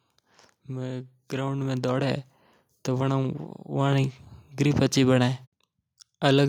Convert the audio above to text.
दौड़े जणा वाना री ग्रिप अच्छी बने।